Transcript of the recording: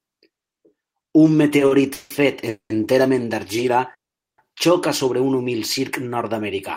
Un meteorit fet enterament d'argila xoca sobre un humil circ nord-americà.